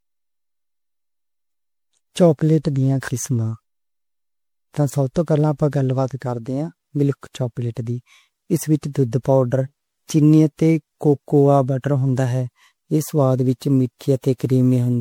چاکلیٹ دیاں قسمیں تاں سب توں پہلا اپاں گَل بات کردیاں ملک چاکلیٹ دی۔ اس وِچ دودھ پاؤڈر، چینی تے کوکوآ بٹر ہندا ہے، اس دا سُواد وِچ مٹھیاں تے کریمی ہُندی